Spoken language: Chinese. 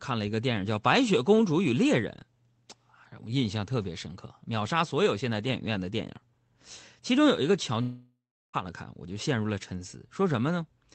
看了一个电影叫《白雪公主与猎人》，我印象特别深刻，秒杀所有现在电影院的电影。其中有一个桥看了看，我就陷入了沉思。说什么呢？